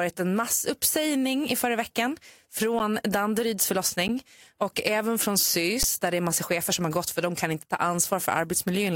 varit en massuppsägning i förra veckan från Danderyds förlossning och även från SYS där det är massa chefer som har gått för de kan inte ta ansvar för arbetsmiljön